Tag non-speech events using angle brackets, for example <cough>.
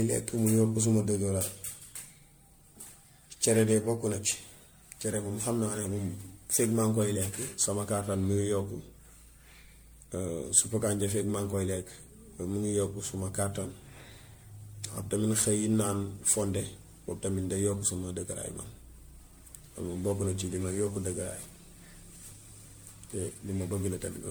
lekk mu yokk sama dëgëraay cere de bokk na ci. Cere moom xam naa ni moom feek maaŋ koy lekk sama kartan mingi yokk. Supp kànja feek maaŋ koy lekk mu ngi yokk suma kartan ndax dama xëy naan fonde. Boobu tamit day yokku suma dëgëraay man. Boobu moom bokk na ci li may yokk dëgëraay. <hesitation> Lu ma bëgg la tam